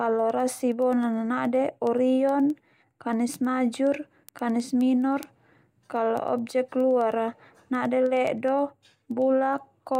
Kalo rasibinon na'de Orion, Kanismajur, Kanisminor. Kalo objek luar sone na'de le'do, bulak,